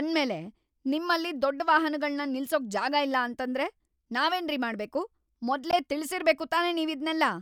ಬಂದ್ಮೇಲೆ ನಿಮ್ಮಲ್ಲಿ ದೊಡ್ಡ್‌ ವಾಹನಗಳ್ನ ನಿಲ್ಸೋಕ್ ಜಾಗ ಇಲ್ಲ ಅಂತಂದ್ರೆ ನಾವೇನ್ರಿ ಮಾಡ್ಬೇಕು? ಮೊದ್ಲೇ ತಿಳ್ಸಿರ್ಬೇಕು ತಾನೇ ನೀವಿದ್ನೆಲ್ಲ!